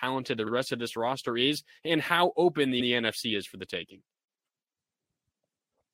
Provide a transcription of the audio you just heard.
talented the rest of this roster is and how open the NFC is for the taking.